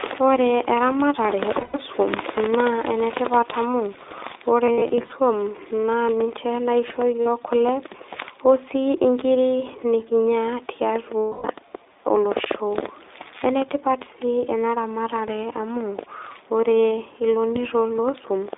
Ore eramatare suum naa enetipat amu ore isum, naa ninche naisho iyiok kule, o sii inkiri nikinya taiatua olosho. Enetipat sii ena ramatare amu ore ilonito loo isum,